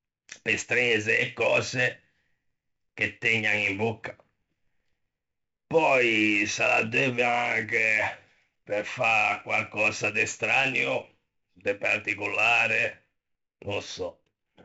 pe strenze e cöse che tëgnan in bocca. Pöi se l'addeuvian anche pe fâ quarcösa de stranio, de particolare, no ô sò,